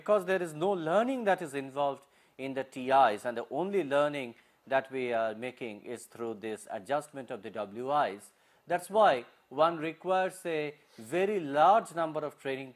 because there is no learning that is involved in the TIs and the only learning that we are making is through this adjustment of the WIs. That is why one requires a very large number of training